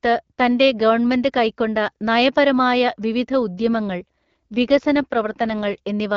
രംഗത്ത്തന്‍റെ government കൈക്കൊണ്ട നയപരമായ വിവിധ ഉദ്യമങ്ങള്‍, വികസന പ്രവര്ത്തനങ്ങള്‍ എന്നിവ